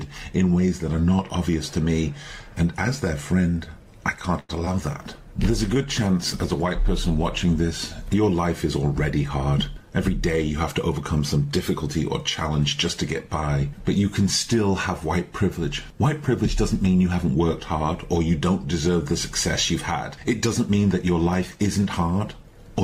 in ways that are not obvious to me. And as their friend, I can't allow that. There's a good chance, as a white person watching this, your life is already hard. Every day you have to overcome some difficulty or challenge just to get by, but you can still have white privilege. White privilege doesn't mean you haven't worked hard or you don't deserve the success you've had. It doesn't mean that your life isn't hard or